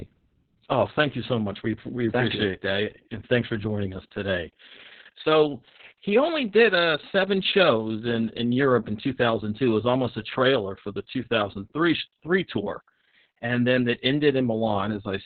Oh, thank you so much. We we appreciate that, and thanks for joining us today. So he only did uh, seven shows in in Europe in 2002. It was almost a trailer for the 2003 three tour, and then that ended in Milan, as I